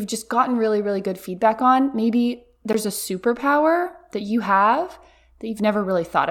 just gotten really, really good feedback on? Maybe there's a superpower that you have that you've never really thought